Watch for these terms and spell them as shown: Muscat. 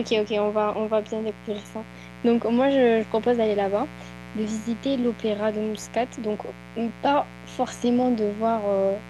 ok, on va on va bien découvrir ça. Donc moi je, je propose d'aller là-bas, de visiter l'opéra de Muscat. Donc pas forcément de voir. euh,